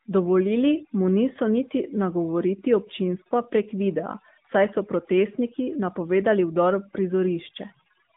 Dovolili mu niso niti nagovoriti občinstva prek videa, saj so protestniki napovedali vdor v prizorišče.